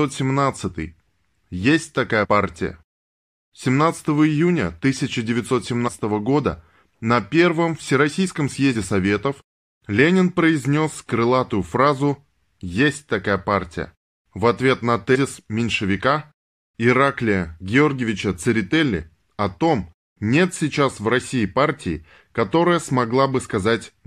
1917. Есть такая партия. 17 июня 1917 года на Первом Всероссийском съезде Советов Ленин произнес крылатую фразу «Есть такая партия» в ответ на тезис меньшевика Ираклия Георгиевича Церетели о том, нет сейчас в России партии, которая смогла бы сказать